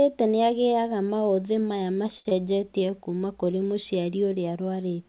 nĩagiaga maũthĩ maya macenjetie kuma kũrĩ mũciari ũrĩa ũrwarĩte